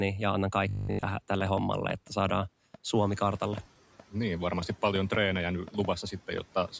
ja annan kaikkeni täh- tälle hommalle, että saadaan Suomi kartalle. Niin, varmasti paljon treenejä nyt luvassa sitten, jotta